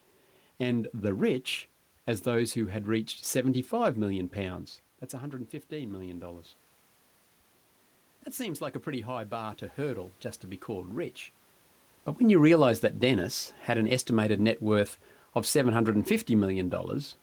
and the rich as those who had reached 75 million pounds, that's 115 million dollars. That seems like a pretty high bar to hurdle just to be called rich. But when you realise that Dennis had an estimated net worth of $750 million